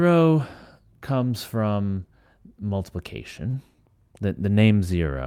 0 comes from multiplication. The, the name 0